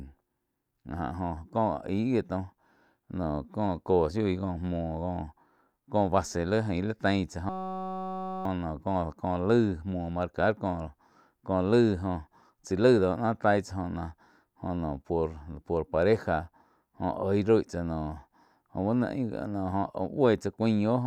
áh já có ká aig gi taum nóh ko kóh tsá shoi cóh muo kó base lí ain li tein tsáh noh có-có laig muo marcar kóh, koh laig joh chaí laig do ná tai tsá jóh náh joh no por-por pareja joh oih roí tsá jóh bu no ain, jó buí tsá cuáin oh